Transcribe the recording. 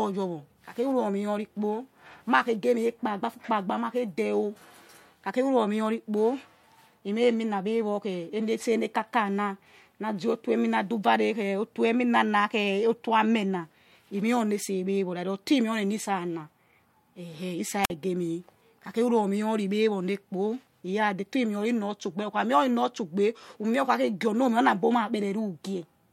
your wo kpoma khege meh he kpaba amie afukpayba ma khe de̱h o̱ khakhe ruror meh ori kpo ime emina ybewo khe eri ese ne kaka na na zi otor emi na du va re̱ na na zoitor otoreminana khe oto amena he̱ mee o̱mi ese̱ gbeowo rari oti me e̱ ni eni isa na̱ elokeh isa eyemi ne kha kha ruromeorigbe wor nekpo he ra detor imeo ri notsy ukha meo̱ ori nor notsugbe ukhakhe ghie oni onri oya na be omin akpere rughire